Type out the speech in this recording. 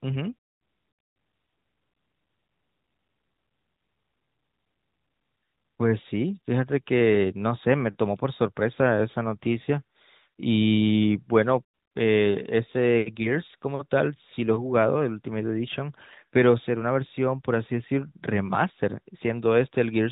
Pues sí, fíjate que, no sé, me tomó por sorpresa esa noticia. Y bueno, eh, ese Gears como tal, sí lo he jugado, el Ultimate Edition, pero será una versión, por así decir, remaster, siendo este el Gears